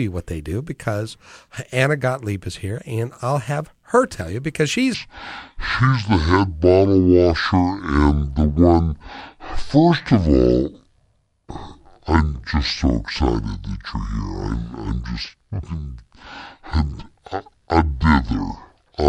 you what they do because Anna Gottlieb is here, and I'll have her tell you because she's she's the head bottle washer and the one first of all, I'm just so excited that you're here. I'm, I'm just a, a dither.